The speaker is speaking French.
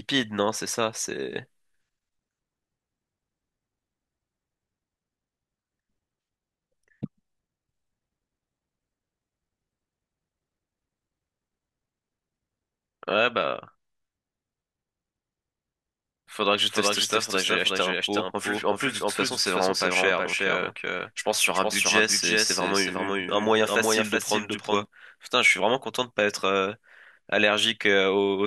lipides, non? C'est ça, c'est, ouais, bah. Faudra que je teste ça, faudra que j'aille acheter un pot. En plus, en plus, de toute façon, c'est vraiment pas cher. Donc, euh, je pense que sur un budget, c'est, c'est vraiment une- un moyen facile de prendre du poids. Putain, je suis vraiment content de pas être euh, allergique euh, aux,